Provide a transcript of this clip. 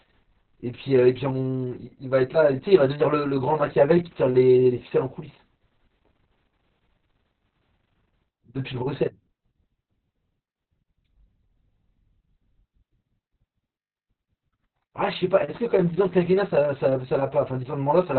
Et puis, euh, et puis on, il va être là, tu sais, il va devenir le, le grand Machiavel qui tire les, les ficelles en coulisses depuis Bruxelles. Ah, je sais pas, est-ce que quand même 10 ans de quinquennat, ça, ça, ça l'a pas, enfin 10 ans de mandat, ça l'a